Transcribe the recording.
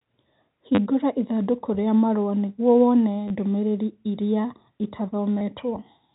hingũra ithandũkũ rĩa marũa nĩguo wone ndũmĩrĩri ĩrĩa ĩtathometũo